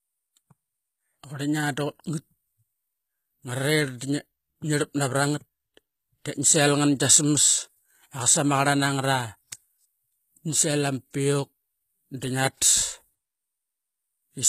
Qurli ngia duqut ngat ngara rirl di ngia rlap navaq rangat de ngi sel ngi ngan gia smas eqasa maqalian nangat, ngi sel ama piuk di ngi tas. Ngi